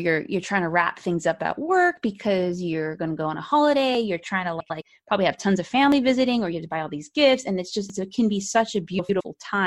you're you're trying to wrap things up at work because you're going to go on a holiday, you're trying to like probably have tons of family visiting or you have to buy all these gifts and it's just it's, it can be such a beautiful time,